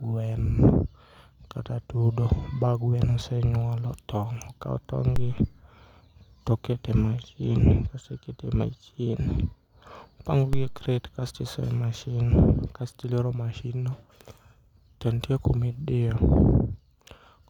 gwen kata atudo ba gweno osenyuolo tong' okao tong'gi tokete machine, kosekete machine opangogi e kret kasto osoye machine kasto iloro machine no to ntie kumidio